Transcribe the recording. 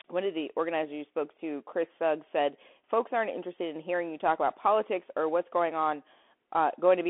one of the organizers you spoke to, Chris Suggs, said folks aren't interested in hearing you talk about politics or what's going on, uh, going to be